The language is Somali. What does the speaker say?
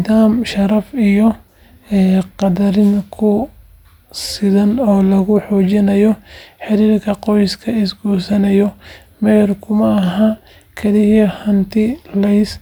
nidaam sharaf iyo qadarin ku dhisan oo lagu xoojinayo xiriirka qoysaska isguursanaya. Meherku ma aha kaliya hanti la is